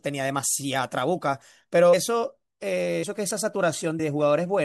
tenía demasiada trabuca, pero eso, eh, pienso que esa saturación de jugadores